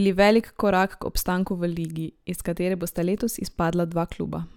velik korak k obstanku v ligi, iz katere bosta letos izpadla dva kluba.